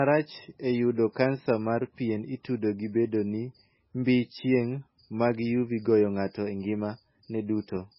marach e yudo kansa mar pien itudo gi bedo ni mbii chieng' mag UV goyo ng'ato engimane duto.